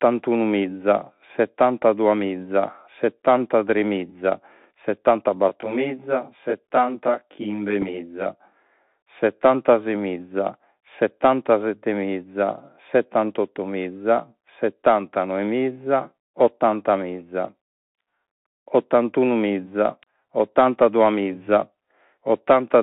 settantunumiza settanduamiza settantatremiza settantabattomiza settantachimbemiza settantasemiza settantasettemiza settantottomiza settantanoemiza ottantamiza ottantunumiza ottantaduamiza